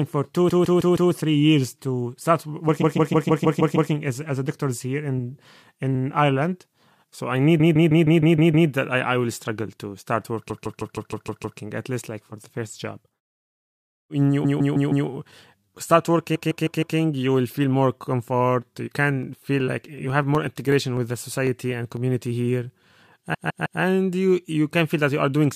for two, three years to start working as, as a doctors here in in Ireland. So I need that I, I will struggle to start working, at least like for the first job. When you start working, you will feel more comfort. You can feel like you have more integration with the society and community here. And you, you can feel that you are doing